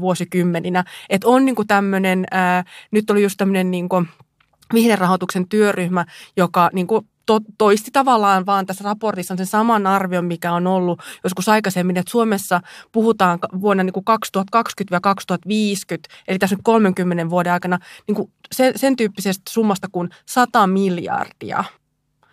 vuosikymmeninä. Että on niin tämmöinen, ää, nyt oli just tämmöinen niin rahoituksen työryhmä, joka niin kuin to, toisti tavallaan vaan tässä raportissa on sen saman arvion, mikä on ollut joskus aikaisemmin, että Suomessa puhutaan vuonna niin 2020-2050, eli tässä nyt 30 vuoden aikana, niin kuin sen, sen tyyppisestä summasta kuin 100 miljardia.